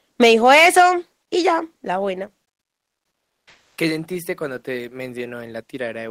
me dijo eso y ya, la buena. ¿Qué sentiste cuando te mencionó en la tiradera de